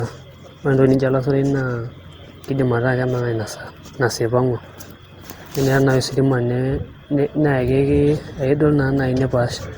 saa. Ore entoki nijo olasurai naa kiidim ataa kemanaa ina saa ina saa ipang'ua, nee eniyata nai ositima ne ne naake kii ake idol nai nipaash.